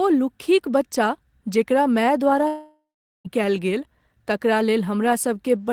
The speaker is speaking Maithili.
ओ लुक्खीक बच्चा जेकरा माय द्वारा कयल गेल तकरा लेल हमरासभकेँ बड़